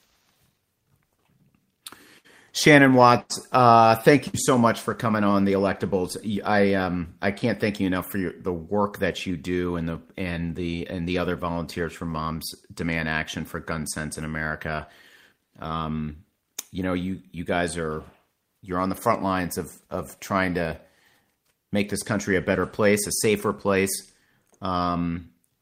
Shannon Watts, uh, thank you so much for coming on the Electables. I um, I can't thank you enough for your, the work that you do and the and the and the other volunteers from Moms Demand Action for Gun Sense in America. Um, you know, you you guys are you're on the front lines of of trying to make this country a better place, a safer place, um,